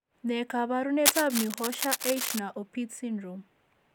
Ne kaabarunetap Neuhauser Eichner Opitz syndrome?